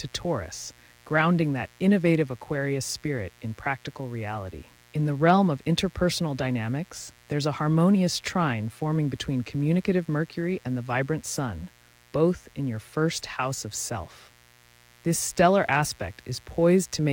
Taurus, grounding that innovative Aquarius spirit in practical reality. In the realm of interpersonal dynamics, there's a harmonious trine forming between communicative Mercury and the vibrant Sun, both in your first house of self. This stellar aspect is poised to make